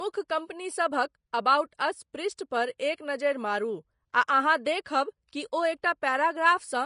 कम्पनीसभक 'about us' पृष्ठ पर एक नजरि मारू आ अहाँ देखब कि ओ एक टा पैराग्राफसँ